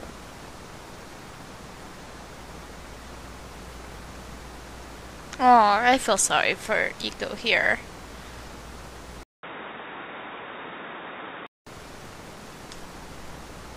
Oh, I feel sorry for Eiko here.